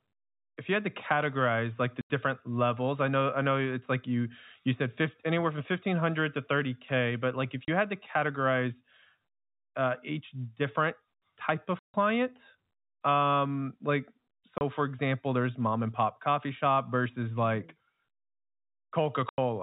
if you had to categorize like the different levels, I know I know it's like you you said 50, anywhere from fifteen hundred to thirty k, but like if you had to categorize uh, each different type of client, um, like so for example, there's mom and pop coffee shop versus like Coca Cola.